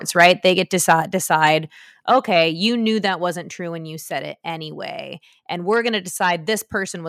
right? They get to decide, decide okay, you knew that wasn't true and you said it anyway, and we're going to decide this person